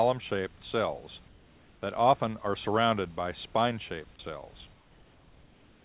column-shaped cells that often are surrounded by spine-shaped cells.